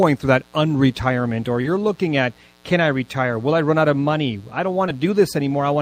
going through that unretirement or you're looking at, can I retire? Will I run out of money? I don't want to do this anymore. I want